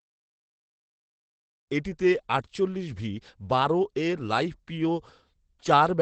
এছাড়া তাঁরা আরও জানিয়েছেন যে, এটিতে আটচল্লিশ ভি বারো এ লাইফপিও চার